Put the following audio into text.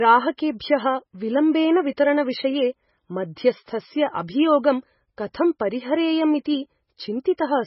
ग्राहकेभ्यः विलम्बेन वितरणविषये मध्यस्थस्य अभियोगं कथं परिहरेयमिति चिन्तितः